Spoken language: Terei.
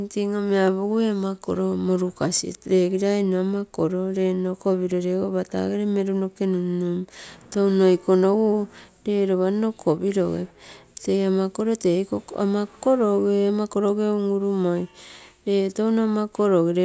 tingting onie amugui ama kolo molukasi, lee girai nno ama kolo, leenno kopiro lee go lapataa gere merunoke nunnum. Touno ikonogu leenno kopiroge tee ama kolo, tee iko ama kologee, ama kologee un-urumoi lee touno ama kolo, lee